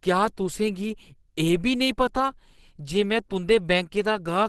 क्या तुसें गी एह् बी नेईं पता जे में तुंʼदे बैंकै दा गाह्क